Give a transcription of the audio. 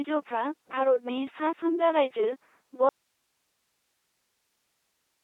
मिज'फ्रा भारतनि सा सानजा राइजो, बर्मा